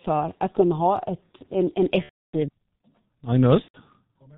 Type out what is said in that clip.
för att kunna ha ett, en, en effektiv... Magnus,